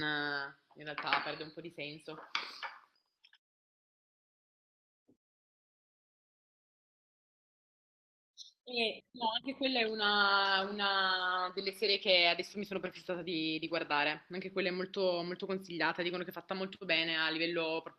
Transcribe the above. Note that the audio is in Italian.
eh, in realtà perde un po' di senso. E no, anche quella è una, una delle serie che adesso mi sono prefissata di, di guardare. Anche quella è molto, molto consigliata, dicono che è fatta molto bene a livello